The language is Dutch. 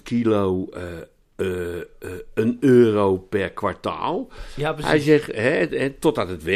kilo eh, een euro per kwartaal. Ja, precies. Hij zegt, hè, totdat het weg